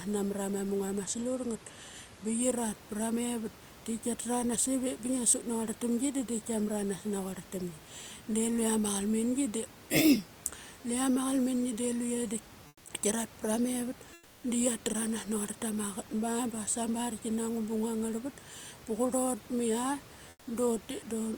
namra ma mung ama slurlngat ba qi rat pra ma evat. Di kia tranas i vip ba ngia sut naquarl tamgi de diip kiamranas naquarltam ngi, de luqia ma qalmingi de luqia ma qalmingi de luqe di kirat pra ma evat da qia tranas naquarltama qaqat. Ba, ba qasa ma barlki na ngua ba ngua ngarlvat ba qurlut mi aa dutit duna,